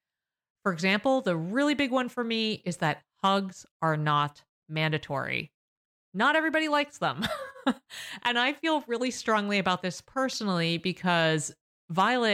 For example, the really big one for me is that hugs are not mandatory. Not everybody likes them. and I feel really strongly about this personally because Violet,